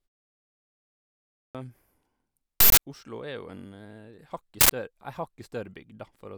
Oslo er jo en hakket størr ei hakket størret bygd, da, for å